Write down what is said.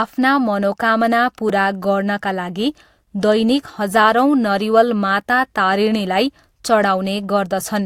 आफ्ना मनोकामना पुरा गर्नाका लागि दैनिक हजारौँ नरिवल माता तारिणीलाई चढाउने गर्दछन्।